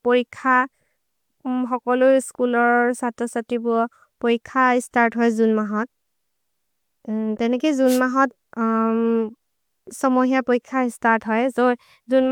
पैख, हकलो स्कुलर् सत सतिबुअ पैख स्तर्त् होये जुन म होते, तेनेके जुन म होते, समोहिअ पैख स्तर्त् होये, जो जुन म